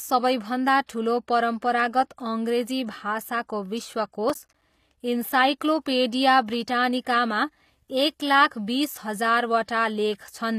सबैभन्दा ठुलो परम्परागत अङ्ग्रेजी भाषाको विश्वकोश, इन्साइक्लोपेडिया ब्रिटानिकामा एक लाख बिस हजारवटा लेख छन्।